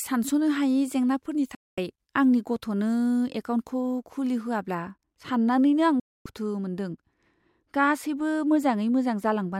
सानस'नो हायि जेंनाफोरनि आंनि गथ'नो एकाउन्टखौ खुलिहोयाब्ला सान्नानैनो आं उसुखुथु मोनदों, गासैबो मोजाङै मोजां जालांबानो